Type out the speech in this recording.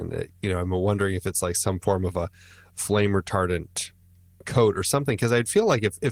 And it, you know, I'm wondering if it's like some form of a flame retardant coat or something, because I'd feel like if if